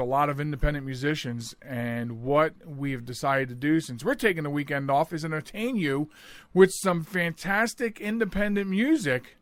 a lot of independent musicians, and what we've decided to do since we're taking the weekend off is entertain you with some fantastic independent music.